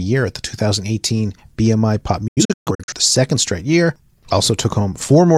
Year at the 2018 BMI Pop Music Awards for the second straight year. Also took home four more